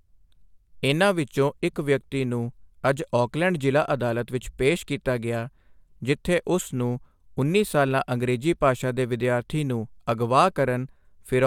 ਇਨ੍ਹਾਂ ਵਿੱਚੋਂ ਇੱਕ ਵਿਅਕਤੀ ਨੂੰ ਅੱਜ ਆਕਲੈਂਡ ਜ਼ਿਲ੍ਹਾ ਅਦਾਲਤ ਵਿੱਚ ਪੇਸ਼ ਕੀਤਾ ਗਿਆ ਜਿੱਥੇ ਉਸ ਨੂੰ ਉੱਨੀ ਸਾਲਾ ਅੰਗਰੇਜ਼ੀ ਭਾਸ਼ਾ ਦੇ ਵਿਦਿਆਰਥੀ ਨੂੰ ਅਗਵਾ ਕਰਨ,